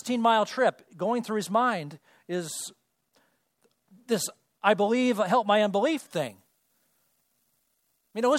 mile trip going through his mind is this I believe, help my unbelief thing. I mean,